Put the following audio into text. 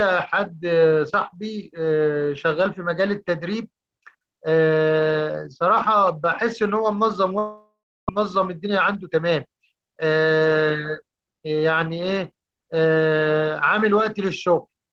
حد آه، صاحبي آه، شغال في مجال التدريب آه، صراحه بحس ان هو منظم ومنظم الدنيا عنده تمام آه، يعني ايه آه، عامل وقت للشغل